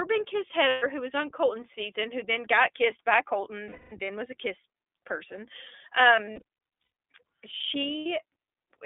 Been Kissed Heather, who was on Colton season, who then got kissed by Colton then was a kiss person, um, she